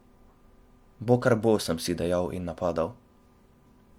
Bo, kar bo, sem si dejal in napadal.